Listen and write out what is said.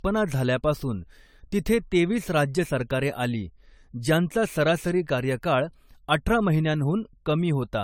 झाल्यापासून तिथे तेवीस राज्य सरकारे आली, ज्यांचा सरासरी कार्यकाळ अठरा महिन्यांहून कमी होता.